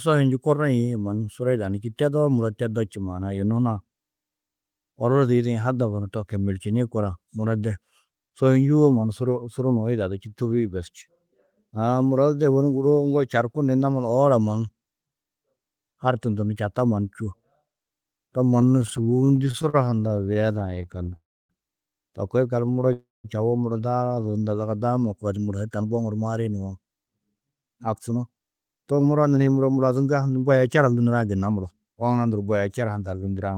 sohi njî korro yeîe mannu suru yidanú či. Tedoo muro teddo či maana-ã yunu hunã orro yidĩ hadaf hunu to kemelčini korã, muro de sohi njûwo mannu suru suru nuũ yidadú či. Tûrri bes či. Aã muro de ôwonni guruo ŋgo čarku ni naman oora mannu hartundu ni čata mannu čûo. To mannu sûbou ndû, suraa hundã ziyeda-ã yikallu. To koo yikallu, muro čawo muro daara du unda zaga daama koo di muro hi tani boŋuru maari nuwo, haktunú. To muro nirĩ, muro, mura ŋga mbo aya čera lûnurã gunna muro. Owona nduru, mbo aya čera hundã lûndurã,